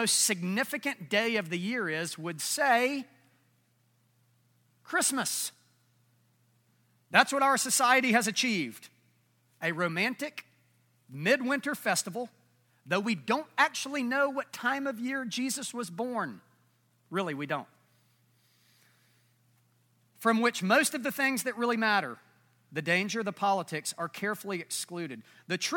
most significant day of the year is, would say Christmas. That's what our society has achieved a romantic midwinter festival Though we don't actually know what time of year Jesus was born, really, we don't. From which most of the things that really matter, the danger, the politics, are carefully excluded. The true